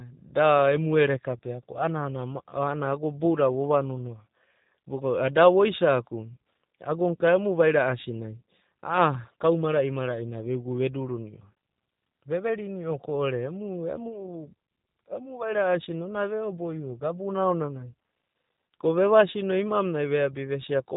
da emu ere kapea ko a'anana ana ago bouda vova nonoa voga da voisa'aku agonka emu vaira'asinai a'a kau mara'ina veogu ve duruni'o. Veverini'o ko'ore emu emu emu vaira'asi ona ve'aboio gabuna aonanai ko vevasi no imamunai veabi vesia